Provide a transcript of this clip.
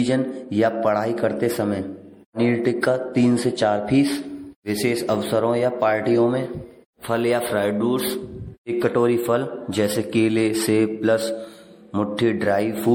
या पढ़ाई करते समय। पनीर टिक्का एक से चार पीस। विशेष अवसर या पार्टियों में फल या फ्राइड राइस, एक कटोरी फल जैसे केले, सेब, मुट्ठी ड्राईफ्रूट,